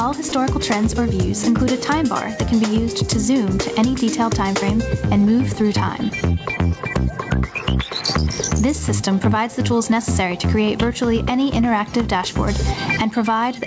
All historical trends or views include a time bar that can be used to zoom to any detailed time frame and move through time. This system provides the tools necessary to create virtually any interactive dashboard and provide the